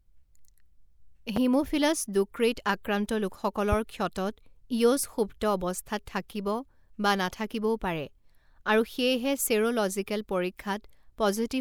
Haemophilus ducreyi আক্ৰান্ত লোকসকলৰ ক্ষতত ইয়'ছ সুপ্ত অৱস্থাত থাকিব বা নাথাকিবও পাৰে, আৰু সেয়েহে ছেৰ'লজিকেল পৰীক্ষাত পজিটিভ